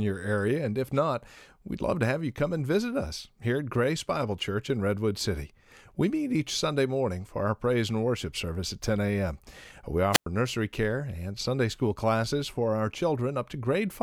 your area, and if not, we'd love to have you come and visit us here at Grace Bible Church in Redwood City. We meet each Sunday morning for our praise and worship service at 10 a.m. We offer nursery care and Sunday school classes for our children up to grade